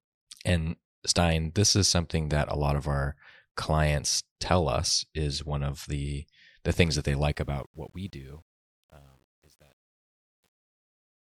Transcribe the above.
And Stein, this is something that a lot of our clients tell us is one of the the things that they like about what we do um, is that it